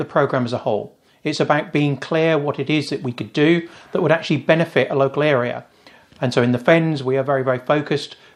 the programme as a whole. It's about being clear what it is that we could do that would actually benefit a local area. And so in the Fens, we are very, very focused